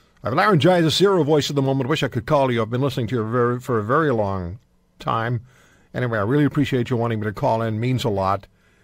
I have laryngitis, zero voice at the moment. Wish I could call you. I've been listening to you very, for a very long time. Anyway, I really appreciate you wanting me to call in. Means a lot.